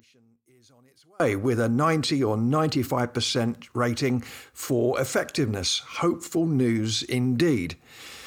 is on its way with a 90 or 95% rating for effectiveness. Hopeful news indeed.